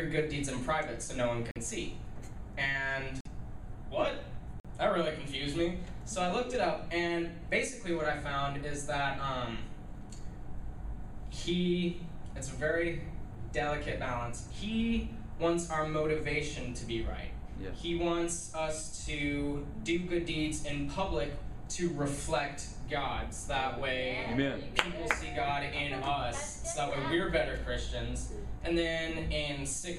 good deeds in private so no one can see. And what? that really confused me. So I looked it up, and basically what I found is that um, he, it's a very delicate balance. He wants our motivation to be right. Yep. He wants us to do good deeds in public to reflect God. So that way, Amen. people see God in us. So that way, we're better Christians. And then in 6